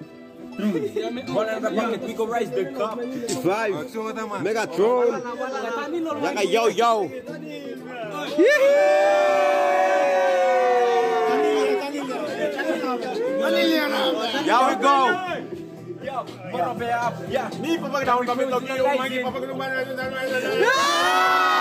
the cup. Five. Megatron. Like a yo yo. Yeah! we go. Yeah, yeah. Yeah! Yeah! I'm Yeah! to you.